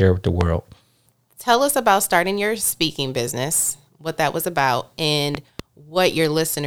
with the world. Tell us about starting your speaking business what that was about and what your listeners